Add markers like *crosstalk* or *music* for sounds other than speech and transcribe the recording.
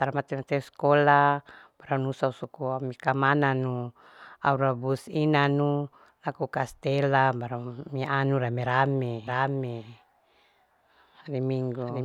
antara mateu, mateu skola baru au nusua sekola mi kamana nu au rabus inanu au kastela baru ami anu rame-rame. *noise* Hari minggu,